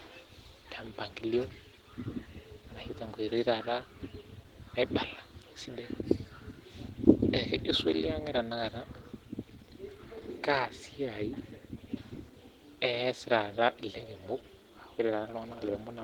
ewalata ai kaa siai eas taata ilaremok